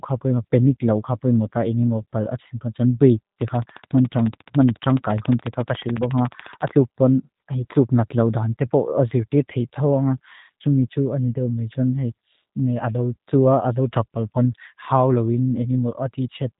Penik lau kha po i mota hengi mopal. Atsin po zun big tka. Man chon kai hunti ka kasi do dani. Atsupon hi tluk na tlau dan. Ta po o ziuti hei to. Sumi chu ani do me zun. Ado dua ado top palpon. Hau lowin. Emi mo a tii chet